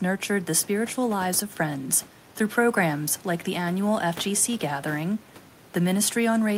nurtured the spiritual lives of friends through programs like the annual FGC Gathering, the Ministry on